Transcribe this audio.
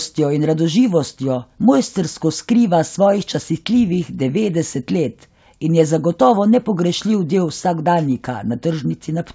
in radoživostjo mojstrsko skriva svojih častitljivih devetdeset let in je zagotovo nepogrešljiv del vsakdanjika na tržnici na